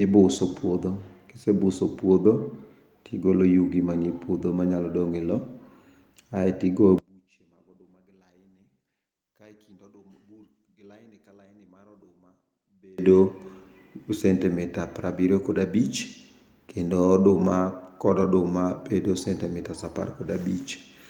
ibuso puodho. Kisebuso puodho tigolo yugi manie puodho manyalo dong' e lo. Aeto igo buche mag oduma gi laini, kae kind laini ka laini mar oduma, bedo sentimita porabiryo kod abich, kendo oduma kod oduma, bedo sentimitas apar kod abich.